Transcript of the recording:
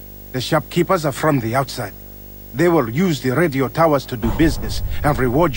the shopkeepers are from the outside. They will use the radio towers to do business and reward